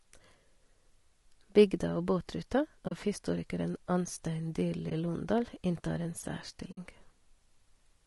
"Bygda og båtruta" av historikeren Anstein Dyrli Lohndal inntar en særstilling.